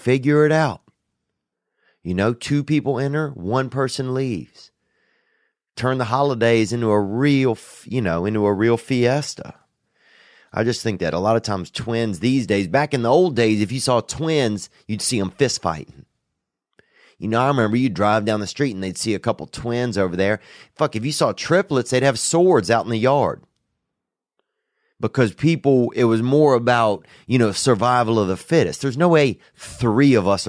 figure it out. You know, two people enter, one person leaves. Turn the holidays into a real, you know, into a real fiesta. I just think that a lot of times twins these days, back in the old days, if you saw twins, you'd see them fist fighting. You know, I remember you drive down the street and they'd see a couple twins over there. Fuck, if you saw triplets, they'd have swords out in the yard because people it was more about you know survival of the fittest there's no way three of us are